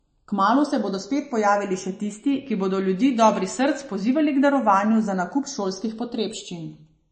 Kmalu se bodo spet pojavili še tisti, ki bodo ljudi dobrih src pozivali k darovanju za nakup šolskih potrebščin.